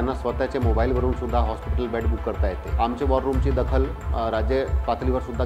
त्यांना स्वतःच्या मोबाईलवरून सुद्धा हॉस्पिटल बेड बुक करता येते आमच्या वॉर दखल राज्य पातळीवर सुद्धा